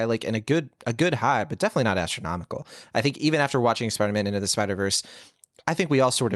like in a good a good high, but definitely not astronomical. I think even after watching Spider-Man Into the Spider Verse, I think we all sort